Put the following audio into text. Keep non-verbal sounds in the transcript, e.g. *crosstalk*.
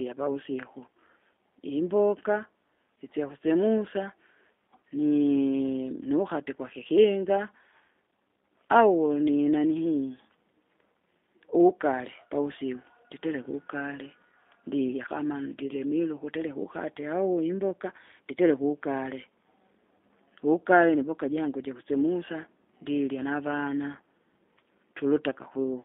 pausiku. Imboka! isyakusemusa, nii- niukate gwakikinga! au woni nanihii, ugali *noise* pavusiku, *noise* nditereka ugari *noise* ndirya kama ndilemire ukutereka ukate au imboka! nditereka ugare. *noise* Ugare nimbaka jangu jikusemusa, ndirya navana, tulutaka kwu-